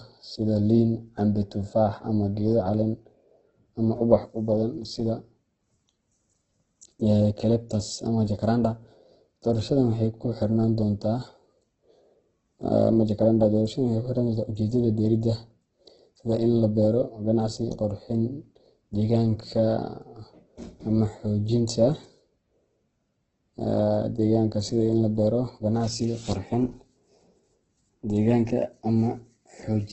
sida liin, cambe, tufaax ama geedo caleen ama ubax u badan sida eucalyptus ama jacaranda. Doorashadan waxay ku xirnaan doontaa ujeedada beerida, sida in loo beero ganacsi, qurxin deegaanka, ama xoojin.